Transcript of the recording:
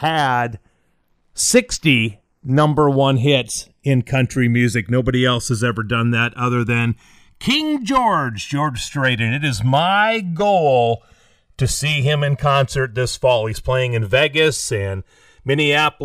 had 60 number one hits in country music? Nobody else has ever done that other than King George, George Strait. And it is my goal to see him in concert this fall. He's playing in Vegas and Minneapolis